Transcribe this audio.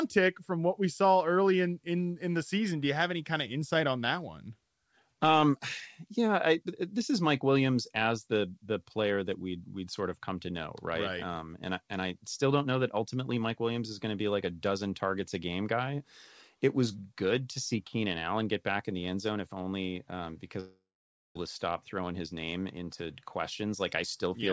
downtick from what we saw early in in in the season. Do you have any kind of insight on that one? Um, yeah, I, this is Mike Williams as the the player that we'd we'd sort of come to know, right? right. Um, and I, and I still don't know that ultimately Mike Williams is going to be like a dozen targets a game guy. It was good to see Keenan Allen get back in the end zone, if only um, because to stop throwing his name into questions. Like I still feel